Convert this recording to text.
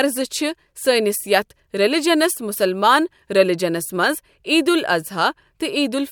زٕ چھِ سٲنِس یَتھ رِلِجَنَس مُسلمانَن رِلِجَنَس منٛز عیدالضحیٰ تہٕ عیدالفطر۔